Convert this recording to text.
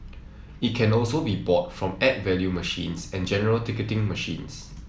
it can also be bought from add value machines and general ticketing machines